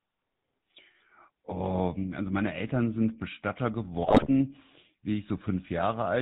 Ähm, also meine Eltern sind Bestatter geworden, wie ich so fünf Jahre alt